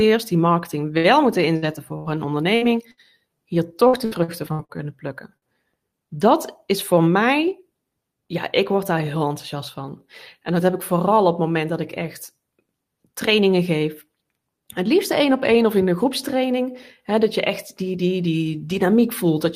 die marketing wel moeten inzetten voor hun onderneming, hier toch de vruchten van kunnen plukken. Dat is voor mij, ja, ik word daar heel enthousiast van. En dat heb ik vooral op het moment dat ik echt trainingen geef, het liefst één op één of in een groepstraining. Hè, dat je echt die, die, die dynamiek voelt. Dat